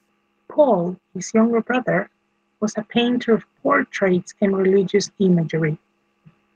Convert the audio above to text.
Paul, his younger brother, was a painter of portraits and religious imagery.